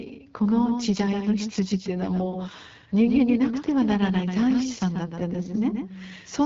りこの時代の羊っていうのはもう人間になくてはならない残さんだったんですね、うん、